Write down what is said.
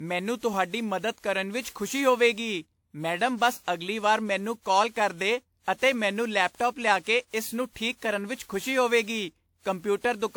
ਮੈਨੂੰ ਹੁਣ ਤੁਹਾਡੀ ਮਦਦ ਕਰਨ ਵਿੱਚ ਖੁਸ਼ੀ ਹੋਵੇਗੀ, ਮੈਡਮ ਬਸ ਅਗਲੀ ਵਾਰ ਮੈਨੂੰ ਕਾਲ ਕਰ ਦੇ ਅਤੇ ਮੈਨੂੰ ਲੈਪਟਾਪ ਲਿਆ ਕੇ ਇਸ ਨੂੰ ਠੀਕ ਕਰਨ ਵਿੱਚ ਖੁਸ਼ੀ ਹੋਵੇਗੀ ਕੰਪਿਊਟਰ